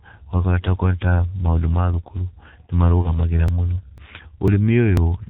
ũgakora ta akorwo nĩ ta maũndũ ma thukuru nĩ marũgamagĩrĩra mũno. Ũrĩmi ũyũ